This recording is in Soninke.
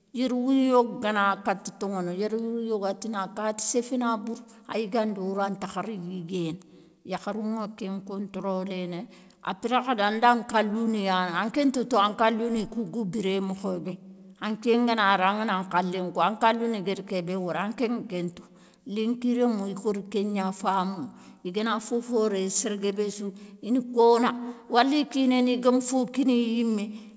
Yerwourou yogo gana kati toŋono, yerwourou yogo a tina kati séféna bourou ayigandou orantakhari yiguéné, yakharou nŋa kén nkontroléné, apré khadi anda nkalouniyana anké nta tou an nkalou ni kou guou biré mokhobé, anké nganari angana nkhalé nko an nkalou ni guér kébé wori ankéŋe ké ntou. Linki rémou ikori kégna famounou, igana fofo wori sér guébéssou ine kona wali kini guémi fokiniye yimé,